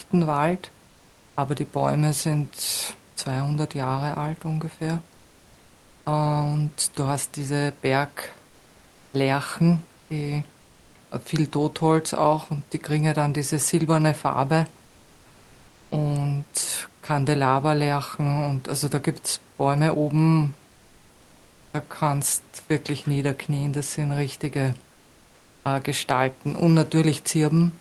lichten Wald, aber die Bäume sind 200 Jahre alt ungefähr. Und du hast diese Berglerchen, die viel Totholz auch und die kriegen dann diese silberne Farbe und Kandelaberlärchen und also da gibt's Bäume oben, da kannst wirklich niederknien, das sind richtige äh, Gestalten und natürlich Zirben,